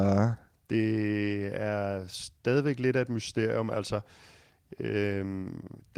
eller...? Det er stadigvæk lidt af et mysterium. Altså, øh,